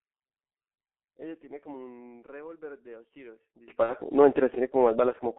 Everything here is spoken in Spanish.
Ella tiene como un revólver de dos tiros. Dispara, no, mentira, tiene como más balas, como